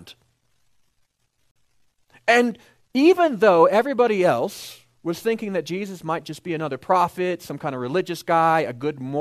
And even though everybody else was thinking that Jesus might just be another prophet, some kind of religious guy, a good moral